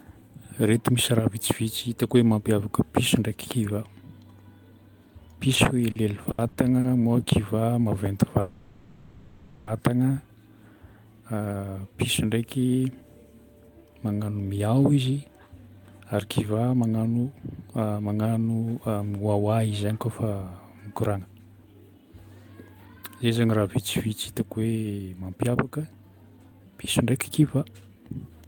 Ireto misy raha vitsivitsy hitako hoe mampiavaka piso ndraiky kiva. Piso helihely vatagna moa kiva maventy vatagna. Piso ndraiky magnano miao izy, ary kiva magnano, magnano mioaoa izy zany koa fa mikoragna. Zay zany raha vitsivitsy hitako mampiavaka piso ndraiky kiva.